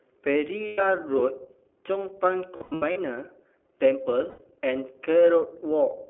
Pereira Road Chong Pang Combined Temple and Kerong Walk